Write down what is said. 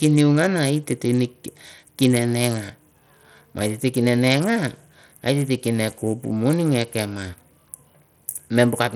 ngan et ta kina denga et ta kina denga kop mo kepnitch